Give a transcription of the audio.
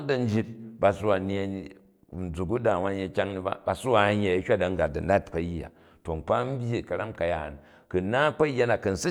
da̱ njit ba wa nyiyai, nzuk u di a wa yet kyang ni ba, ba si wa n yei a hywa da m ga, da̱ nat u̱ kpo yya, to nkpa n byyi ka̱ram kayaan. Ku n na kpo yya na ku̱ n si